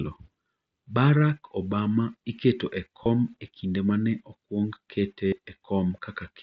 Barack Obama iketo e kom e kinde ma ne okwong kete e kom kaka